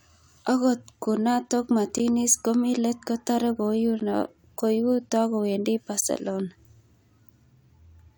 Sports) Akot kunatok, Martinez komi let kotare koiuto kowendi Barcelona.